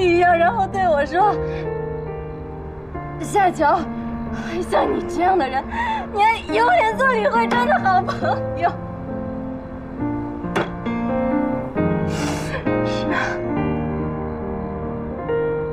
一样，然后对我说：“夏乔，像你这样的人，你还有脸做李慧珍的好朋友？”是啊，